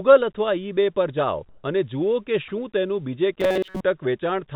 Google અથવા eBay પર જાઓ અને જુઓ કે શું તેનું બીજે ક્યાંય છૂટક વેચાણ